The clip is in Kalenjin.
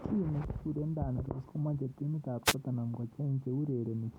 Chi nekikure Danny Rose komeche timit ab Tottenham kocheng cheurereni